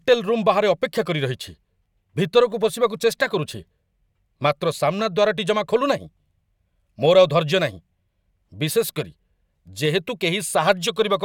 Hotel room ବାହାରେ ଅପେକ୍ଷା କରି ରହିଛି, ଭିତରକୁ ପଶିବାକୁ ଚେଷ୍ଟା କରୁଛି, ମାତ୍ର ସାମ୍ନା ଦ୍ୱାରଟି ଜମା ଖୋଲୁନାହିଁ! ମୋର ଆଉ ଧୈର୍ଯ୍ୟ ନାହିଁ, ବିଶେଷ କରି, ଯେହେତୁ କେହି ସାହାଯ୍ୟ କରିବାକୁ